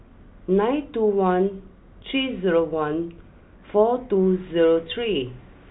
nine two one three zero one four two zero three